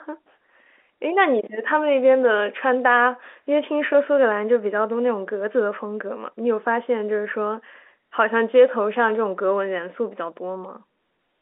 诶，那你觉得他们那边的穿搭，因为听说苏格兰就比较多那种格子的风格嘛，你有发现就是说，好像街头上这种格纹元素比较多吗？